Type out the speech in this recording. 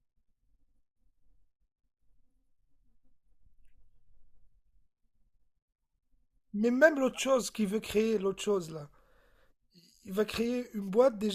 Mais même l'autre chose qu'il veut créer, l'autre chose là. Il va créer une boîte déjà